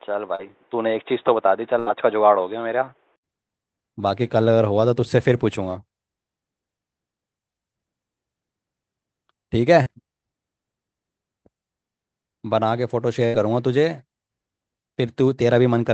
चल भाई तूने एक चीज़ तो बता दी चल आज का जुगाड़ हो गया मेरा बाकी कल अगर हुआ तो तुझसे फिर पूछूंगा ठीक है बना के फोटो शेयर करूंगा तुझे फिर तू तेरा भी मन करने